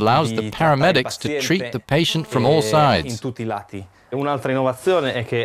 allows the paramedics to treat the patient from all eh, sides. Another